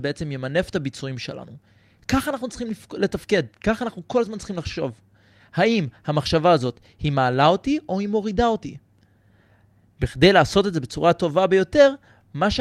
שבעצם ימנף את הביצועים שלנו. ככה אנחנו צריכים לתפקד, ככה אנחנו כל הזמן צריכים לחשוב. האם המחשבה הזאת היא מעלה אותי או היא מורידה אותי. בכדי לעשות את זה בצורה הטובה ביותר, מה